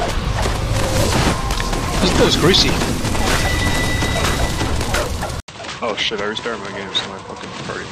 That was greasy. Oh shit, I restarted my game, so my fucking party